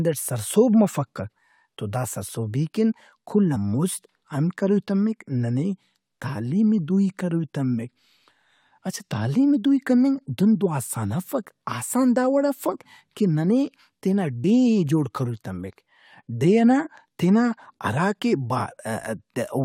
ئٹے سرسہب مفکک۔ تودا سرسہبی کن کل آن مُست انت کروئی تمک۔ ننے تعلیم ئے دوئی کروئی تمک۔ اچھا تعلیم ئے دوئی کننگ دہن تو آسان افک۔ آسان داوڑ افک کہ ننے تینا ڈیھ ئے جوڑ کروئی تمک۔ ڈیھ ئناتینا ہرا کہ بہ-ا-ا-ا-